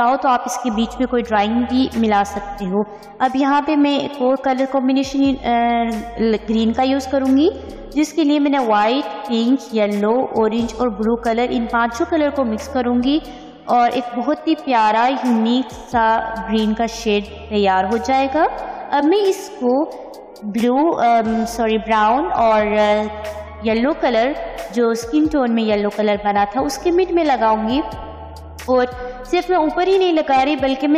चाहो तो आप इसके बीच में कोई ड्राइंग भी मिला सकते हो अब यहाँ पे मैं एक और कलर कॉम्बिनेशन ग्रीन का यूज़ करूँगी जिसके लिए मैंने वाइट पिंक येलो ऑरेंज और ब्लू कलर इन पाँचों कलर को मिक्स करूँगी और एक बहुत ही प्यारा यूनिक सा ग्रीन का शेड तैयार हो जाएगा अब मैं इसको ब्लू सॉरी ब्राउन और येलो uh, कलर जो स्किन टोन में येलो कलर बना था उसके मिड में लगाऊंगी और सिर्फ मैं ऊपर ही नहीं लगा रही बल्कि मैं